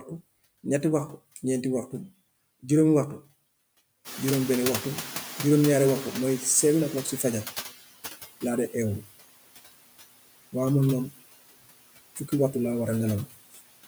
waxtu, ñetti waxtu, ñeenti waxtu, juróomi waxtu, juróom-benni waxtu, juróom-ñaari waxtu mooy seven o'clock si fajar laa dee eewu. Waaw man moom fukki waxtu laa war a nelaw.